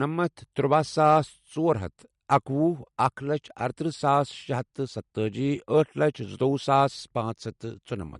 ترُنمتھ ،ترُواہ ساس ژور ہتھ اکوہ، اکھ لچھ ارٕترٕہ ساس شےٚ ہتھ تہٕ ستہٕ تٲجی ،آٹھ لچھ زٕتوُوہ ساس پانژھ ہتھ تہٕ ژُنمتھ